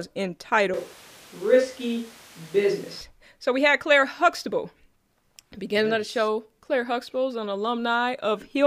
entitled risky business so we had Claire Huxtable. Beginning yes. of the show, Claire Huxtable's an alumni of